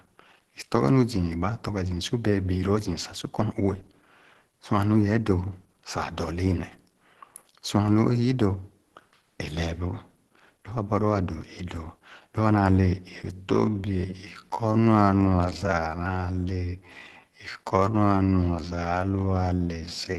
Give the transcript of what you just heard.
Itɔhe nu zii, i gbaa tɔghe zii su bẽẽ bii lõõ zii sah su kɔ´a ue, sua nu i yɛɛ dõõ sah a´dɔ le ineh, sua lõõ ü´dõõ, sah i lɛɛ boro. Lõ abɔlõõ a´dõọ, i dõ, lõ anaa lee, ẽ i tõp bi´e i kɔ nu anua sah ãnaa lee, ikɔ nu əuwa sah alo´a Lee sah